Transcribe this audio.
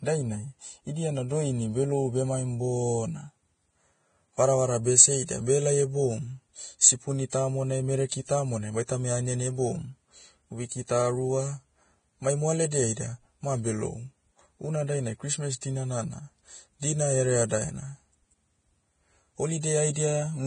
dainai, idia na doini belou bemaim bona, varavara bese ida behelai heboum, sipuni tamonai mereki tamonai baitame aniani heboum, wiki ta rua, mai moaledia ida, ma beloum. Una dainai christmas dinana na, dina hereadaena. Holiday haidia,